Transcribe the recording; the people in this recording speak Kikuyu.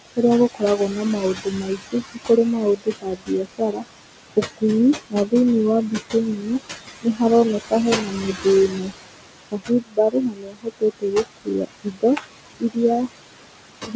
gũkoragwa na maũndũ maingĩ, nĩkũrĩ maũndũ ta biacara, ũkui na thĩinĩ wa bicainĩ ĩno nĩharoneka hena mũndũ wĩna ka wiribaro na níĩhotete gũkua indo irĩa